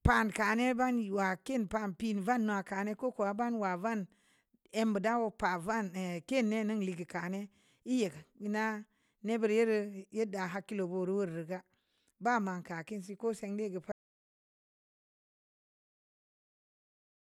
pan kane’ ba nii wa kin pan pin vana kane’ ko'o kuwa ban wa van əm dawo pa van eh ke'ne’ nneŋ leugə kanee’ e’ yagə e’ na ne’ buri ye'reu yedda hakkilo voo’ reu wareu gə ba man kə ke’ si koo’ se'nde’ gə pa'at